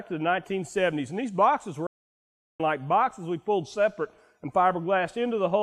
to the 1970s. And these boxes were like boxes we pulled separate and fiberglass into the hull